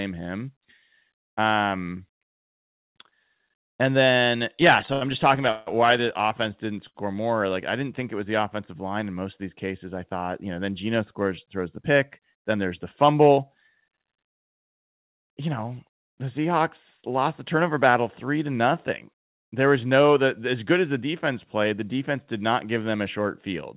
him. Um and then yeah, so I'm just talking about why the offense didn't score more. Like I didn't think it was the offensive line in most of these cases. I thought, you know, then Geno scores throws the pick, then there's the fumble. You know, the Seahawks lost the turnover battle 3 to nothing there was no that as good as the defense played, the defense did not give them a short field